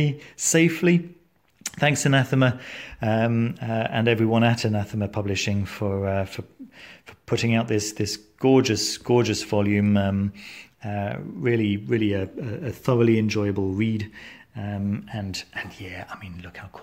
me safely. Thanks, Anathema, um, uh, and everyone at Anathema Publishing for, uh, for, for putting out this this gorgeous gorgeous volume. Um, uh, really, really a, a, thoroughly enjoyable read. Um, and and yeah, I mean, look how